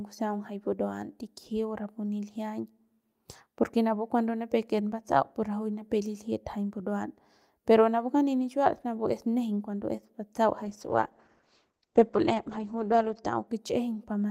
ngusaung jay buruan tikjiu rapu niljiañ porque rapu cuando nipe ken mbatsa'au pu rajuik nipep liljit jay mburuan pero napu kani nichiuats napu es nejeiñ cuando es batsa'au jay su'a jay peuk pu l'eje jay juy ndua luta'au kichꞌijiñ pa